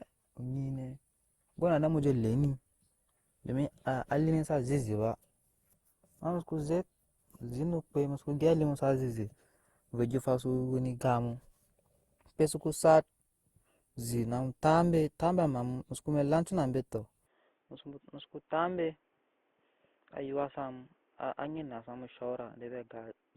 oni nɛ gonanɛ muzo leni domi a a aleni sa zeze ba ama musuko zek zet no kpe mosoko gyep ale mu sa zeze ovɛɛ ondyɔgafan su we ene egap mu kpe sukoo sat zet namu tp be tap abe amamu musoko la ocu nabe tɔ musoko tap ben ayuwa sam anyi annaa sam oshɔra